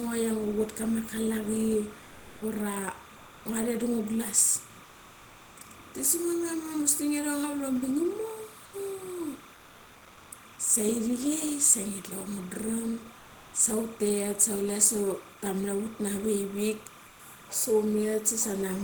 ia ngu chut kama chalachi, ura ngua ret du ngu glass. Thi sungo nachama musnang irong avrong bik nga mo. Sa iri chei ngi tlu ia utdram sa utet, sa tama raut, sa umet sa sanamuk